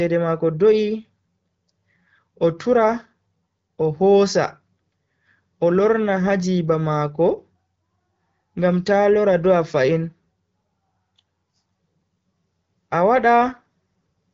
chede mako do'i o tura o hosa o lorna ha jiba mako ngam ta lora do'a fahin a wada